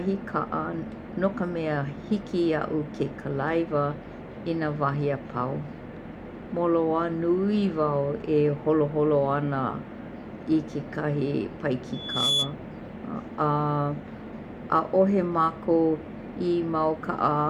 kaʻa no ka mea hiki iaʻu ke kalaiwa i nā wahi apau. Moloā nui wau e holoholo ana i kekahi paikikala a ʻaʻohe mākou i mau kaʻaahi